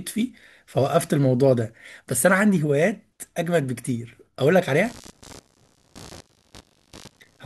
كتفي فوقفت الموضوع ده بس انا عندي هوايات اجمد بكتير اقول لك عليها